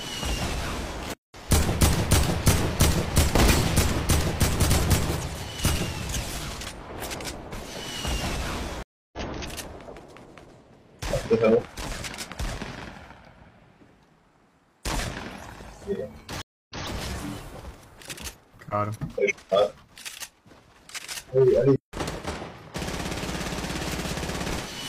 the hill. Got him. hey,